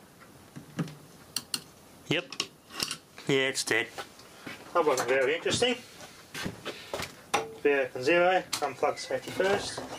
Yep. Yeah, it's dead. That wasn't very interesting. Beer open zero, unplug safety first.